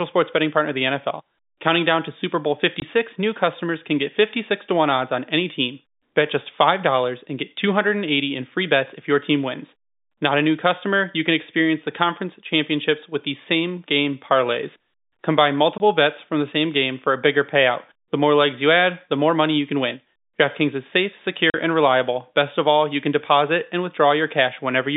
sports betting partner of the NFL. Counting down to Super Bowl 56, new customers can get 56 to 1 odds on any team. Bet just $5 and get 280 in free bets if your team wins. Not a new customer, you can experience the conference championships with the same game parlays. Combine multiple bets from the same game for a bigger payout. The more legs you add, the more money you can win. DraftKings is safe, secure, and reliable. Best of all, you can deposit and withdraw your cash whenever you